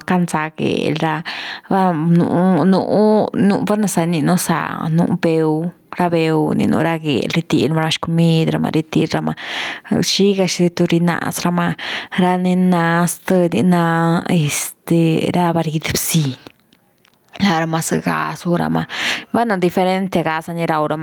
canzá gel ra bueno, nú-nú val’na za ninu za nú béw, ra béw ni nú ra gelrithil ma ra xcomid rama rithil rama xiga zy tu rinaz rama ra ni na zth ni na este rabargid bznin, lá rama zega zú rama, bueno diferente gaza ni raw rama